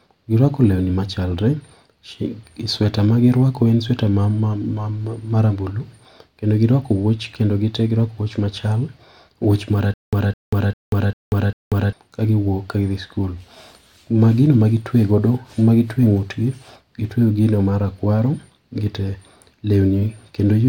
giruako uniform machalre, sweater magi ruako en sweater marambulu kendo giruako wuoch, kendo gi tee giruako wuoch machal wuoch marateng ka gi wuok ka gidhi school ,ma gino magi tueyo e ngut gi gitueyo gino marakwaro gitee lewnini